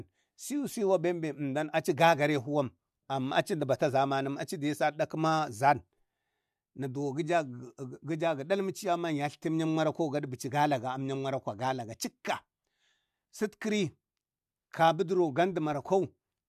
sinsiwa, bembe emdan aci gagaruwam amman aci bata zamanəm, aci də sada kəma zan, na dau gəja gə dəlməchina yatltari i əmnyan marakwau, gaɗbaci galaga amnyaŋ marakwau, galaga cəkka. Sətkəri kabə duwon gandu marakwau,